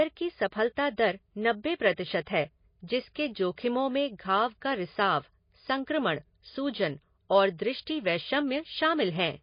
की सफलता दर नब्बे प्रतिशत है जिसके जोखिमों में घाव का रिसाव, संक्रमण, सूजन और दृष्टिवैषम्य शामिल हैं।